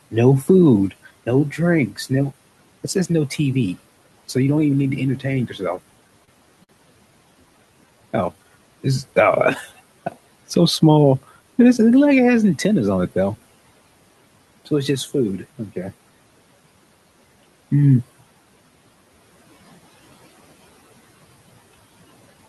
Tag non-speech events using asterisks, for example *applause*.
No food, no drinks, no, it says no TV. So you don't even need to entertain yourself. Oh, it's oh, *laughs* so small. It is, it like it has antennas on it though. So it's just food. Okay. Mm.